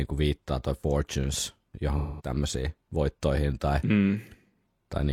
niin kuin viittaa toi Fortunes johonkin tämmöisiin voittoihin tai, mm. tai